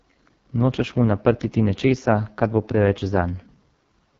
Nočeš mu naprtiti nečesa, kar bo preveč zanj.